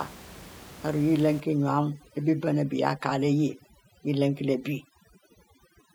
ari ure yeh lanne kie eninnu leh biebenu ari kilu ihieh